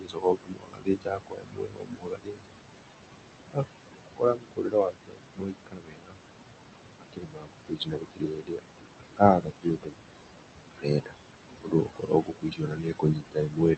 gĩcogoo kĩmwe agathĩnja, akoya mwera ũmwe agathĩnja, na ũgakora mũtũrĩre wake nĩwaikara wega akĩrĩma ngũkũ ici na gũtirĩ hĩndĩ akaga kĩndũ arenda, tondũ akorwo ngũkũ icio nĩekũnyita ĩmwe endie,